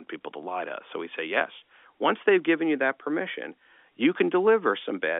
want people to lie to us. So we say yes. Once they've given you that permission, you can deliver some bad